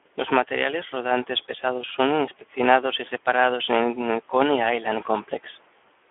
Los materiales rodantes pesados son inspeccionados y reparados en el Coney Island Complex.